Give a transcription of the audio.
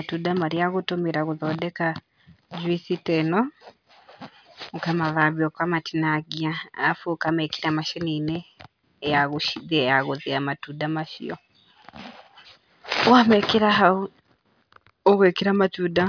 matunda marĩa agũtũmĩra gũthondeka njuici te no, ũkamathambia, ũkamatinangia arabu ũkamekĩra macini-inĩ ya gũcithĩa ya gũthĩa matunda macio, wamekĩra hau, ũgwĩkĩra matunda,